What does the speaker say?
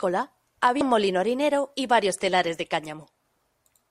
agrícola, había un molino harinero y varios telares de cáñamo.